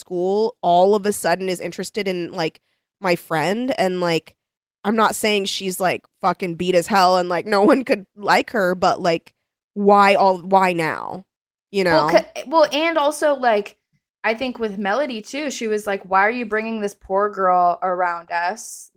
school all of a sudden is interested in like my friend and like I'm not saying she's like fucking beat as hell and like no one could like her but like why all why now you know well, well and also like I think with Melody too she was like why are you bringing this poor girl around us